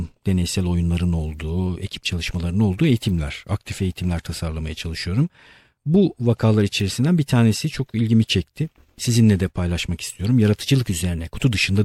deneysel oyunların olduğu, ekip çalışmalarının olduğu eğitimler, aktif eğitimler tasarlamaya çalışıyorum. Bu vakalar içerisinden bir tanesi çok ilgimi çekti sizinle de paylaşmak istiyorum. Yaratıcılık üzerine, kutu dışında